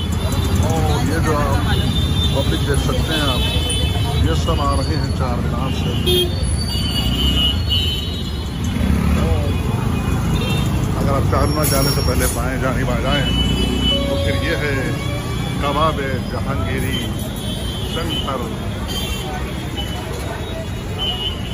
देख सकते हैं आप ये सब आ रहे हैं चार मीनार से अगर आप चार मीनार जाने से पहले पाएँ जाने बाएँ जाएँ तो फिर ये है कबाब जहांगीरी शंकर